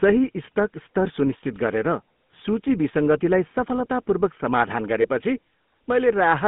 सही स्टक स्तर सुनिश्चित गरेर, सूची विसङ्गतिलाई सफलतापूर्वक समाधान गरेपछि मैले